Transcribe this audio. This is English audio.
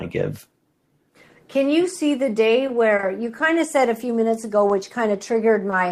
to give. Can you see the day where you kind of said a few minutes ago, which kind of triggered my